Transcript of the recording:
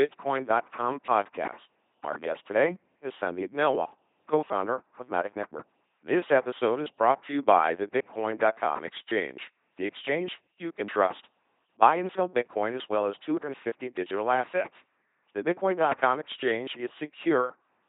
Bitcoin.com podcast. Our guest today is Sandeep Nailwal, co founder of Matic Network. This episode is brought to you by the Bitcoin.com exchange, the exchange you can trust. Buy and sell Bitcoin as well as 250 digital assets. The Bitcoin.com exchange is secure,